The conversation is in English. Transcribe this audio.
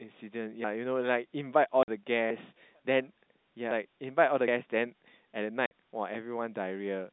incident yeah you know like invite all the guests then yeah like invite all the guests then at the night !wah! everyone diarrhoea